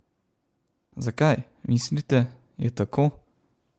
Zakaj, mislite, je tako?